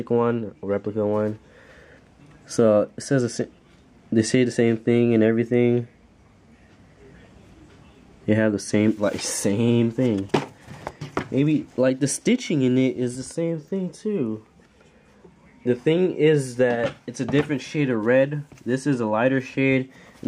one, replica one. So it says the same, they say the same thing and everything. They have the same, like, same thing. Maybe, like, the stitching in it is the same thing, too. The thing is that it's a different shade of red. This is a lighter shade.